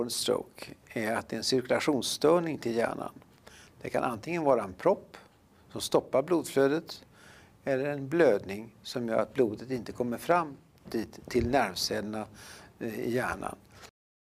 en stroke är att det är en cirkulationsstörning till hjärnan. Det kan antingen vara en propp som stoppar blodflödet eller en blödning som gör att blodet inte kommer fram dit till nervcellerna eh, i hjärnan.